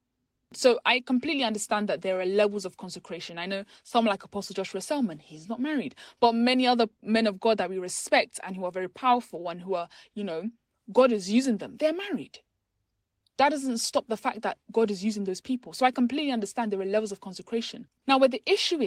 So I completely understand that there are levels of consecration. I know some like Apostle Joshua Selman, he's not married, but many other men of God that we respect and who are very powerful and who are, you know, God is using them, they're married. That doesn't stop the fact that God is using those people. So I completely understand there are levels of consecration. Now, where the issue